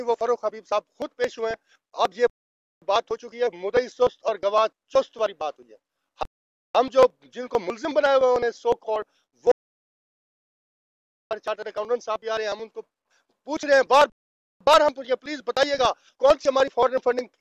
ہی وہ فروخ حبیب صاحب خود پیش ہوئے ہیں اب یہ بات ہو چکی ہے مدعی سست اور گواہ چست والی بات ہوئی ہے ہم جو جن کو ملزم بنائے ہوئے انہیں سو کال وہ ہمارے چارٹر اکاؤنٹنٹ صاحب پہ آ رہے ہیں ہم ان کو پوچھ رہے ہیں بار بار ہم پوچھ رہے ہیں پلیز بتائیے گا کون سی ہماری فورن فنڈنگ